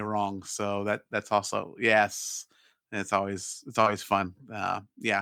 wrong. So that that's also yes, it's always it's always fun. Uh, yeah,